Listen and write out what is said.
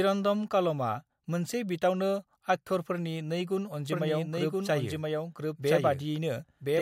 "इरंदम कालमआ मोनसे बीटावनो अक्षरफोरनि नैगुन अनजिमायाव ग्रोब जायो, बेबादियैनो